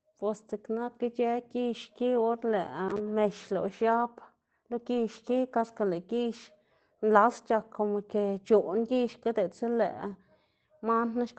bos dziꞌk nak ic̲h̲ë gix xki or lëꞌ mex lëꞌ xiab lo gix xki kaske lëꞌ gix nlas c̲h̲ak, komo ke c̲h̲oꞌn gixga diꞌltsa lëꞌ man knu xka